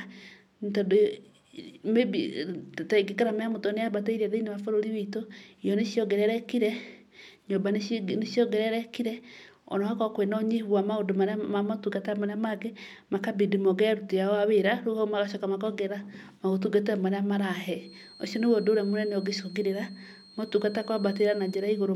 tondũ maybe tarĩngĩ ngarama iya kũtũrire nĩ ĩthiĩte ĩkĩambatagĩra bũrũri-inĩ witũ, indo ũrĩa ciongererekire, nyũmba nĩ ciongererekire, ona gũgakorwo kwĩna ũnyihu wa motungata marĩa mangĩ, makambindi mongerere aruti ao a wĩra nĩguo magacoka makongerera maũtungata marĩa maraheyo. Ũcio nĩ ũndũ ũrĩa mũnene ũngĩcũngĩrĩra motungata kwambatĩra na njĩra yaigũru